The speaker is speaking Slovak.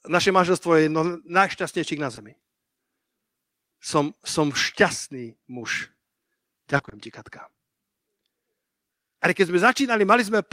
naše manželstvo je jedno najšťastnejších na zemi. Som, som šťastný muž. Ďakujem ti, Katka. Ale keď sme začínali, mali sme